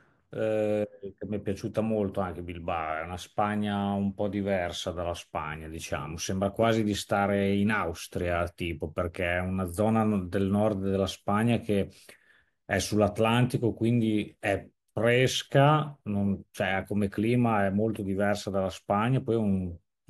eh, che mi è piaciuta molto anche Bilbao, è una Spagna un po' diversa dalla Spagna, diciamo, sembra quasi di stare in Austria, tipo, perché è una zona no- del nord della Spagna che è sull'Atlantico, quindi è fresca, non- cioè, come clima è molto diversa dalla Spagna, poi un